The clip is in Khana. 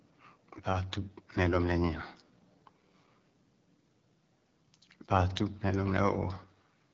baa tup ne lōp ne nyi-a, baa tüp ne lōp ne o’oo,